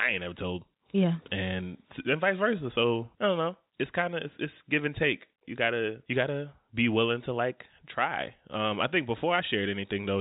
I ain't ever told. Yeah. And, then vice versa. So I don't know. It's kind of, it's, it's give and take. You gotta, you gotta be willing to like try. Um, I think before I shared anything though,